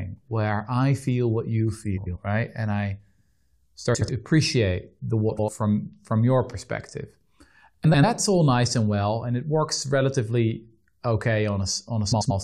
where I feel what you feel, right? And I start to appreciate the world from, from your perspective. And that's all nice and well, and it works relatively okay on a, on a small